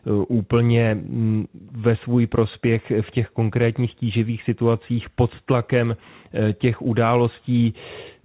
úplně mm, ve svůj prospěch v těch konkrétních tíživých situacích pod tlakem těch událostí.